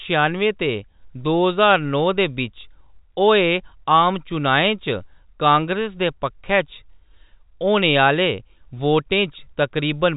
छेआनुएं ते दो ज्हार नौ दे बिच्च होए आम चुनाएं च कांग्रेस दे पक्खै च होने आह्‌‌‌ले वोटें च तकरीबन